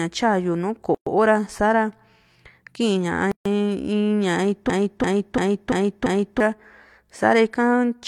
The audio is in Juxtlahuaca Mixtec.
ña tya yu nùù ko´o ra sa´ra kii ña in ña itu´n tyira sa ika